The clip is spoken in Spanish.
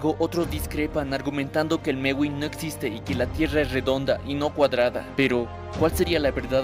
otros discrepan argumentando que el Mewin no existe y que la Tierra es redonda y no cuadrada. Pero, ¿Cuál sería la verdad